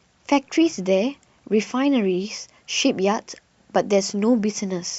factories there refineries shipyards but there's no business